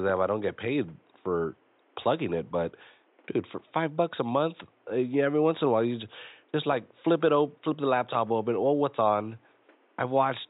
them. I don't get paid for plugging it, but dude, for five bucks a month, yeah, uh, every once in a while, you just, just like flip it open, flip the laptop open. Oh, what's on? I've watched